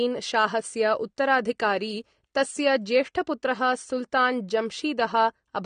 दीन शाहस्य उत्तराधिकारी तस्य ज्येष्ठपुत्रः सुल्तान् जम्शीदः